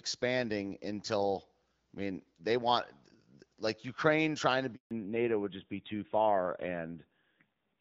expanding until, I mean, they want, like, Ukraine trying to be in NATO would just be too far. And